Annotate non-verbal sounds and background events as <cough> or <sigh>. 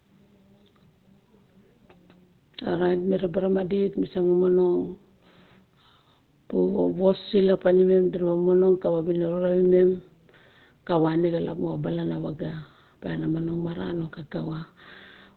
<hesitation> orait miraba ramadit misa momonong. A was sulap panimem diragga monong kawa winiro rawimem ka wane xilap moxa balana waga. Opiang na manong maran or kakawa